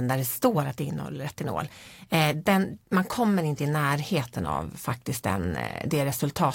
där det står att det innehåller retinol. Eh, den, man kommer inte i närheten av faktiskt den, eh, det resultatet